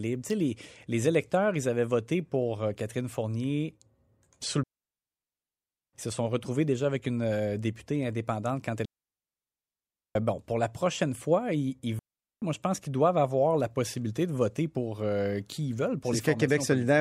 libre. Tu sais, les, les électeurs, ils avaient voté pour euh, Catherine Fournier sous le Ils se sont retrouvés déjà avec une euh, députée indépendante quand elle bon, pour la prochaine fois, ils, Moi, je pense qu'ils doivent avoir la possibilité de voter pour euh, qui ils veulent. C'est ce que Québec solidaire